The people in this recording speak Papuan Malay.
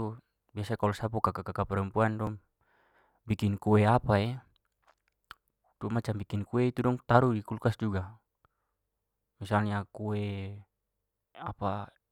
biasa kalau sa pu kaka-kaka perempuan dong bikin kue itu macam bikin kue itu dong taruh di kulkas juga. Misalnya kue